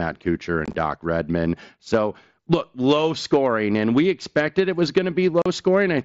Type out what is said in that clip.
Matt Kuchar and Doc Redman. So look, low scoring, and we expected it was going to be low scoring. I